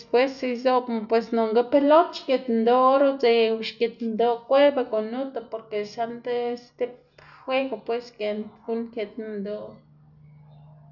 pues izobna pues nonga pelot xgit minndoꞌ or udze o xgit minndoꞌ kweba gunuta porque saꞌnde stib juego pues giend guꞌn kit minndoꞌ.